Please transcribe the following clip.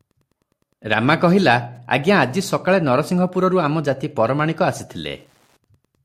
ରାମା କହିଲା, "ଆଜ୍ଞା ଆଜି ସକାଳେ ନରସିଂହପୁରରୁ ଆମ ଜାତି ପରମାଣିକ ଆସିଥିଲେ ।